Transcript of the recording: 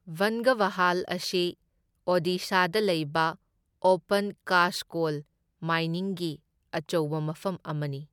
ꯕꯟꯙꯕꯍꯥꯜ ꯑꯁꯤ ꯑꯣꯗꯤꯁꯥꯗ ꯂꯩꯕ ꯑꯣꯄꯟ ꯀꯥꯁꯠ ꯀꯣꯜ ꯃꯥꯏꯅꯤꯡꯒꯤ ꯑꯆꯧꯕ ꯃꯐꯝ ꯑꯃꯅꯤ꯫